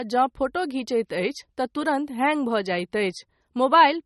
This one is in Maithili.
जँ फोटो घीचैत अछि तँ तुरन्त हैंग भऽ जाइत अछि, मोबाइल